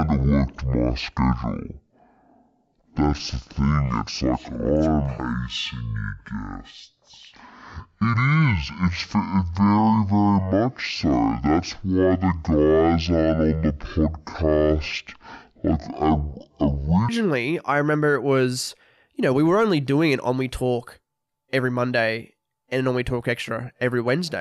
to work to my schedule. That's the thing. It's like so it's I'm pacing your guests. It is. It's very, very much so. That's why the guys aren't on the podcast. Like I, originally, I remember it was, you know, we were only doing it on we talk every Monday and on we talk extra every Wednesday,